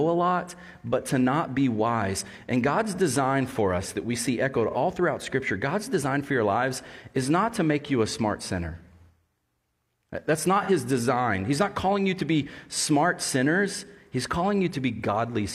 a lot, but to not be wise. And God's design for us, that we see echoed all throughout Scripture, God's design for your lives is not to make you a smart sinner. That's not his design. He's not calling you to be smart sinners, he's calling you to be godly